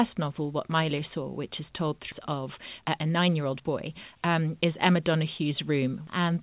novel, What Milo Saw, which is told through of a, a nine year old boy, um, is Emma Donoghue's Room. And